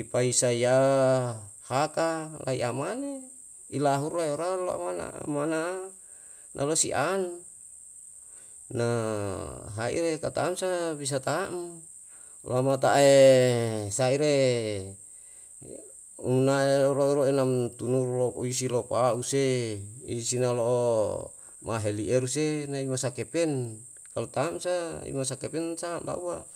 ipaisaya haka lai amane, ilahura yoraro lau mana, mana nalo si an. Na haire ka tamsa bisa tam, laumata'e saire una eoroe roe nam tunuo lou isi lou ause, isi nalo'o maheli eru se, nai mosa kepen, kalu am sa imosa kepen sa lauwa